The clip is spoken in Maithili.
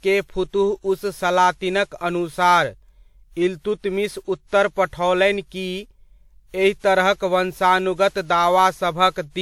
के फुतुह उस सलातिनक अनुसार, इल्तुतमिश उत्तर पठओलनि कि एहि तरहक वंशानुगत दावासभक